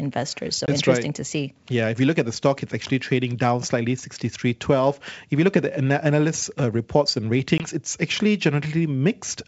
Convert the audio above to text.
investors. So That's interesting right. to see. Yeah, if you look at the stock, it's actually trading down slightly, 63.12 itself. If you look at the analyst analysts' uh, reports and ratings, it's actually generally mixed